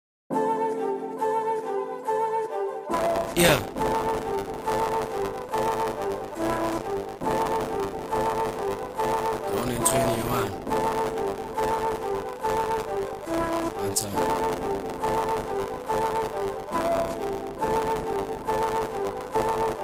Yeah. Grown in 21. One time.